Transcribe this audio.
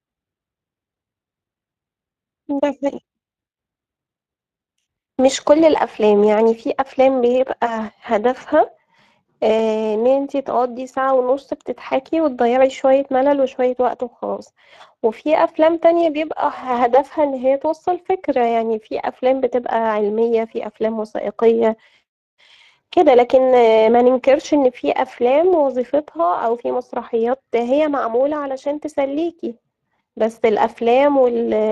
ده حقيقي. مش كل الافلام يعني في افلام بيبقى هدفها آه، ان انتي تقضي ساعة ونص بتضحكي وتضيعي شوية ملل وشوية وقت وخلاص وفي افلام تانية بيبقى هدفها ان هي توصل فكرة يعني في افلام بتبقى علمية في افلام وثائقية كده لكن آه، ما ننكرش ان في افلام وظيفتها او في مسرحيات هي معمولة علشان تسليكي بس الافلام وال